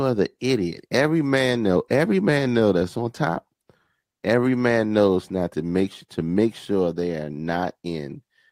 are the idiot. Every man know. Every man know that's on top. Every man knows not to make to make sure they are not in.